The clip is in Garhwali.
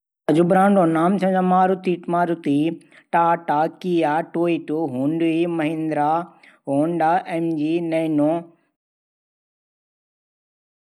फलो कू नाम आम सेव पपीता अगूर संतरा अमरूद नाशपाती केला अनार